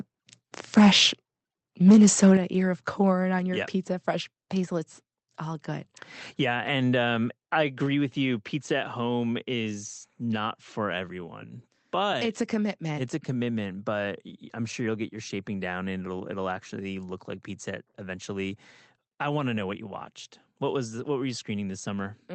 fresh Minnesota ear of corn on your yeah. pizza, fresh basil, it's all good. Yeah. And um, I agree with you. Pizza at home is not for everyone. But it's a commitment. It's a commitment, but I'm sure you'll get your shaping down and it'll it'll actually look like pizza eventually. I want to know what you watched. What was the, what were you screening this summer?